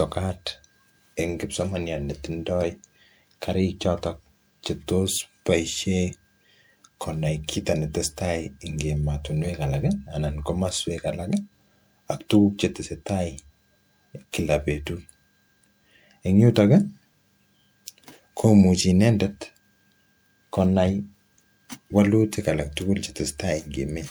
sokat eng kipsomaniat ne tindoi karik chotok che tos boisie konai kito netesetai eng emotunwek alak, anan komaswek alak, ak tuguk che tesetai kila betut. Eng yutok, komuchi inendet konai walutik alak tugul che tesetai eng emet.